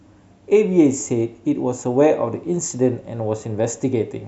A V A said it was aware of the incident and was investigating